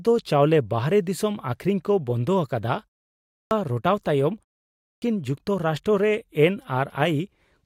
ᱫᱚ ᱪᱟᱣᱞᱮ ᱵᱟᱦᱨᱮ ᱫᱤᱥᱚᱢ ᱟᱠᱷᱨᱤᱧ ᱠᱚ ᱵᱚᱱᱫᱷ ᱟᱠᱟᱫᱟ ᱱᱚᱝᱠᱟ ᱨᱚᱴᱟᱣ ᱛᱟᱭᱚᱢ ᱢᱟᱨᱠᱤᱱ ᱡᱩᱠᱛᱚ ᱨᱟᱥᱴᱨᱚ ᱨᱮ ᱮᱱ ᱟᱨ ᱟᱭᱼ